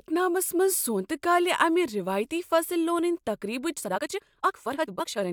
ویتنامس منز سونٛتہ کالہ امہ روایتی فصل لونن تقریبچ صداقت چھےٚ اکھ فرحت بخش حیرٲنی۔